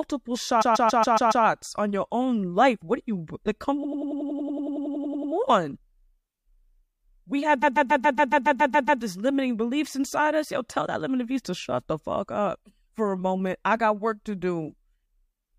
multiple shots on your own life. What are you like? Come on. We have this limiting beliefs inside us. Yo, tell that limiting beliefs to shut the fuck up for a moment. I got work to do.